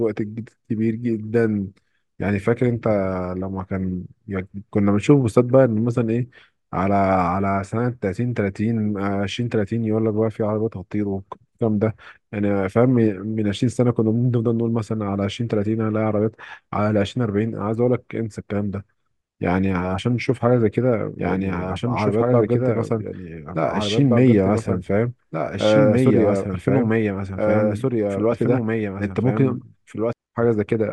وقت جد- كبير جدا يعني فاكر انت لما كان يعني كنا بنشوف بوستات بقى ان مثلا ايه على على سنة 30 30 آه، 20 30 يقول لك بقى في عربيات هتطير والكلام ده يعني فاهم من 20 سنة كنا بنفضل نقول مثلا على 20 30 هنلاقي عربيات على 20 40 عايز اقول لك انسى الكلام ده يعني عشان نشوف حاجة زي كده يعني عربيات بقى بجد مثلا لا 20 100 مثلا فاهم آه سوري آه، 2100 مثلا فاهم في الوقت ده انت ممكن حاجة زي كده